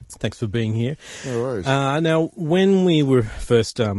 Thanks for being here. No worries. Uh, now, when we were first um,